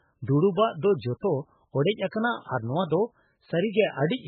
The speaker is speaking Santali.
᱾ ᱫᱩᱲᱩᱵᱼᱟᱜ ᱫᱚ ᱡᱚᱛᱚ ᱚᱲᱮᱡ ᱟᱠᱟᱱᱟ ᱟᱨ ᱱᱚᱣᱟ ᱫᱚ ᱥᱟᱹᱨᱤᱜᱮ ᱟᱹᱰᱤ